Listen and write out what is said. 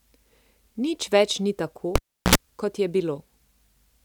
Nič več ni tako, kot je bilo.